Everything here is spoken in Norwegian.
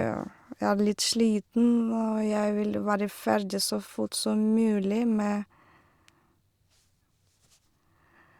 Jeg er litt sliten, og jeg vil være ferdig så fort som mulig med